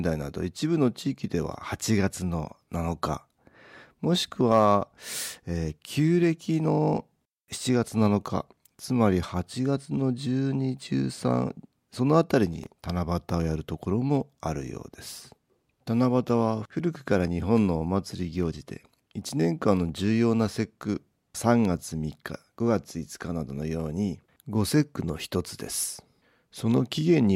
台など一部の地域では8月の7日、もしくは、えー、旧暦の7月7日、つまり8月の12、13、そのあたりに七夕をやるところもあるようです。七夕は古くから日本のお祭り行事で、1年間の重要な節句、3月3日、5月5日などのように、5節句の一つです。その起源に